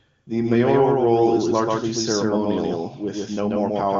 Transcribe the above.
The mayoral role is largely ceremonial with no more power